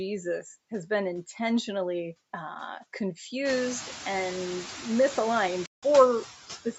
Jesus has been intentionally uh, confused and misaligned for specific